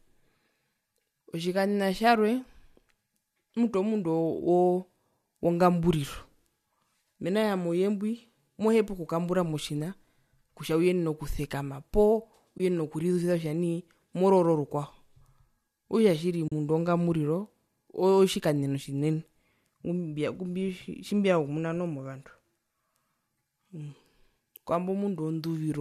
otjikanen tjarwe mutu omundu woo wongamburiro mena rokutja mouyembwi mohepa okukambura motjina kutja uyenene okusekama poo uyenene okurizuvisa kutja nai mororo rukwao okutja tjiri omundu wongamburiro otjikanena otjinene ngumbia tji tjimbivanga okumuna noho movandu mmm kwambo mundu wonduviro.